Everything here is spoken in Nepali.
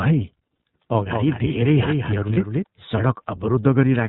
है। अगाडि धेरै हात्तीहरूले सडक अवरुद्ध गरिराखेका